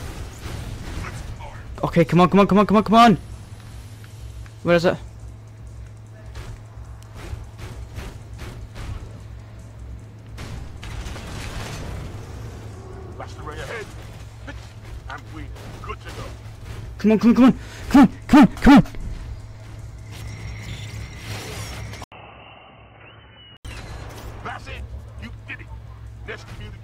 Okay, come on, come on, come on, come on, come on! Where is it? Come on, come on, come on! Come on, come on, come on!